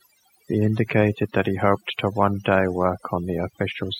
He indicated that he hoped to one day work on the official